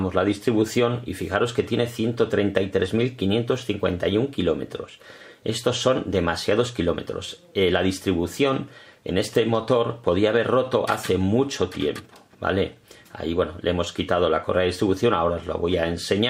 hagamos la distribución y fijaros que tiene 133.551 kilómetros. Estos son demasiados kilómetros. Eh, la distribución en este motor podía haber roto hace mucho tiempo, ¿vale? Ahí, bueno, le hemos quitado la correa de distribución, ahora os lo voy a enseñar